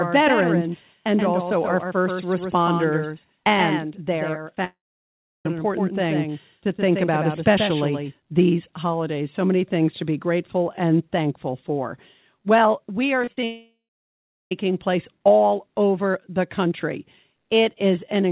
our veterans and also our first responders and their important thing to think about, especially these holidays. So many things to be grateful and thankful for. Well, we are seeing taking place all over the country. It is an